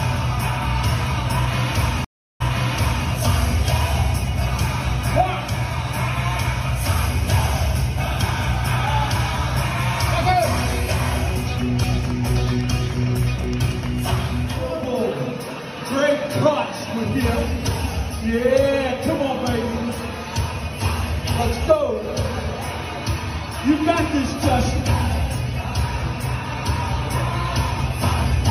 Touch, yeah, come on, baby. Let's go. You got this, Justin.